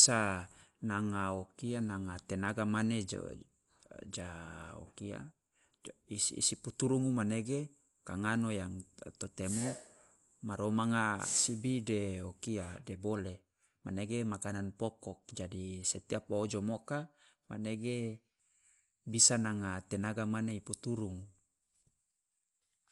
bisa nanga o kia nanga tenaga mane jo ja o kia i si i si puturu manege kangano yang to- to temo ma romanga sibi de o kia de bole manege makanan poko jadi setiap wo ojomoka manege bisa nanga tenaga mane i puturu.